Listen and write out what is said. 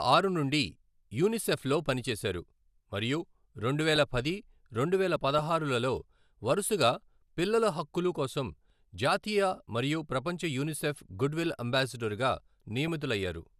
ఆరు నుండి యూనిసెఫ్లో పనిచేశారు మరియు రెండువేల పది, రెండువేల పదహారులలో వరుసగా పిల్లల హక్కులు కోసం జాతీయ మరియు ప్రపంచ యూనిసెఫ్ గుడవిల్ అంబాసిడరుగా నియమితులయ్యారు.